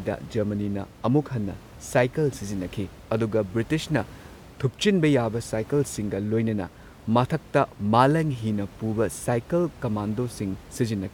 ꯖꯔꯃꯅꯤꯅ ꯑꯃꯨꯛ ꯍꯟꯅ ꯁꯥꯏꯀꯜ ꯁꯤꯖꯤꯟꯅꯈꯤ, ꯑꯗꯨꯒ ꯕ꯭ꯔꯤꯇꯤꯁꯅ ꯊꯨꯞꯆꯤꯟꯕ ꯌꯥꯕ ꯁꯥꯏꯀꯜꯁꯤꯡꯒ ꯂꯣꯏꯅꯅ ꯃꯊꯛꯇ ꯃꯥꯂꯪꯍꯤꯅ ꯄꯨꯕ ꯁꯥꯏꯀꯜ ꯀꯃꯥꯟꯗꯣꯁꯤꯡ ꯁꯤꯖꯤꯟꯅꯈꯤ꯫